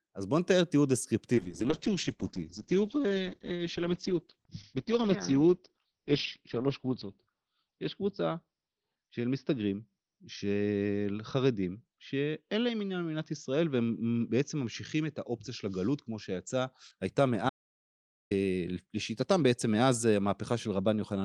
אז בואו נתאר תיאור דסקריפטיבי, זה לא תיאור שיפוטי, זה תיאור אה, אה, של המציאות. בתיאור כן. המציאות יש שלוש קבוצות. יש קבוצה של מסתגרים, של חרדים, שאין להם עניין במדינת ישראל והם בעצם ממשיכים את האופציה של הגלות כמו שיצא, הייתה מאז, אה, לשיטתם בעצם מאז אה, המהפכה של רבן יוחנן